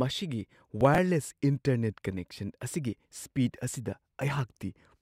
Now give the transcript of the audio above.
ꯃꯁꯤꯒꯤ wireless internet connection ꯑꯁꯤꯒꯤ speed ꯑꯁꯤꯗ ꯑꯩꯍꯥꯛꯇꯤ